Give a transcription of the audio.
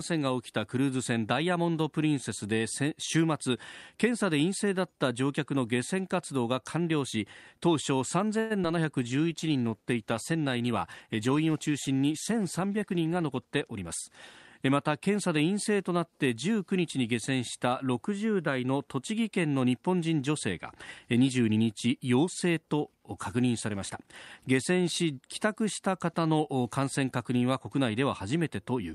染が起きたクルーズ船ダイヤモンド・プリンセスで週末検査で陰性だった乗客の下船活動が完了し当初3711人乗っていた船内には乗員を中心に1300人が残っておりますまた検査で陰性となって19日に下船した60代の栃木県の日本人女性が22日陽性と確認されました下船し帰宅した方の感染確認は国内では初めてという